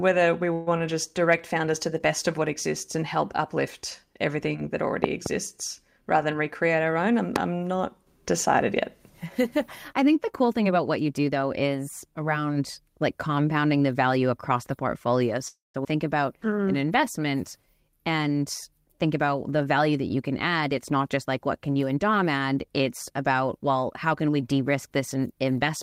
whether we want to just direct founders to the best of what exists and help uplift everything that already exists rather than recreate our own. I'm, I'm not decided yet. I think the cool thing about what you do, though, is around like compounding the value across the portfolio. So when think about mm. an investment and think about the value that you can add, it's not just like what can you and Dom add. It's about well, how can we de-risk this in- investment